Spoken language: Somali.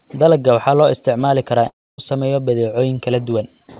Dalagga waxaa loo isticmaali karaa sameeyo badeecooyin kala duwan.